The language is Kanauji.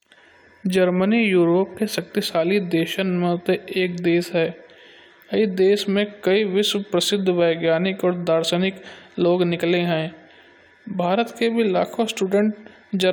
जर्मनी योरप के शक्तिशाली देसन में से एक देश है। या देश में कई विश्व प्रसिद्ध वैज्ञानिक और दर्शानिक लोग निकले हैं। भारत के भी लाखो स्टूडेंट